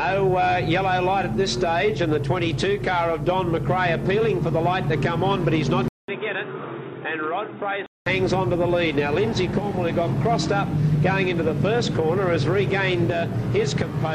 No uh, yellow light at this stage and the 22 car of Don McRae appealing for the light to come on but he's not going to get it and Rod Fraser hangs on to the lead. Now, Lindsay Cornwall, who got crossed up going into the first corner, has regained uh, his composure